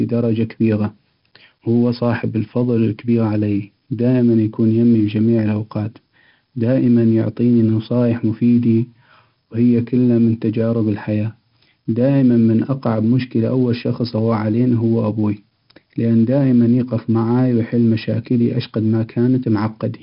لدرجة كبيغا ، هو صاحب الفضل الكبيغ عليي ، ودائما يكون يمي بجميع الأوقات ، دائماً يعطيني نصائح مفيدي ، وهي كلا من تجارب الحياة ، دائماً من اقع بمشكلة اول شخص اغوح علينو هو أبوي ، لأن دائماً يقف معاي ويحل مشاكلي اشقد ما كانت معقدي.